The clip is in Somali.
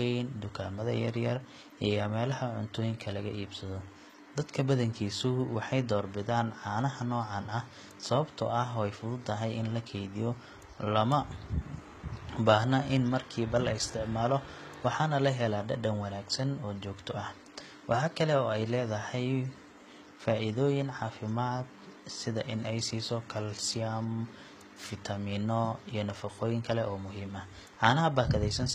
dukaamada yar yar iyo meelaha cuntooyinka laga iibsado. Dadka badankiisu waxay door bidaan caanaha noocan ah sababtoo ah way fududahay in la kaydiyo, lama baahna in markiiba la isticmaalo waxaana la helaa dhadhan wanaagsan oo joogto ah. Waxa kale oo ay leedahay faa'iidooyin caafimaad sida in ay siiso jirka kalsiyum, fiitamiino iyo nafaqooyin kale oo muhiim ah. Caanaha baakadaysan